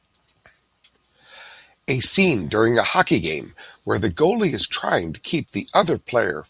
A scene during a hockey game where the goalie is trying to keep the other player